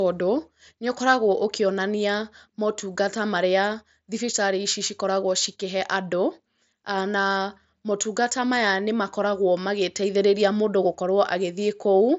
tondũ nĩ ũkoragwo ũkĩonania motungata marĩa thibitarĩ ici cikoragwo cikĩhe andũ, na motungata maya nĩ makoragwo magĩteithĩrĩria mũndũ gũkorwo agĩthiĩ kũu